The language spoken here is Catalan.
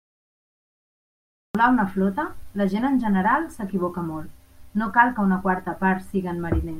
tripular una flota, la gent en general s'equivoca molt; no cal que una quarta part siguen mariners.